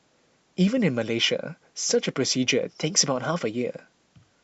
even in Malaysia such a procedure takes about half a year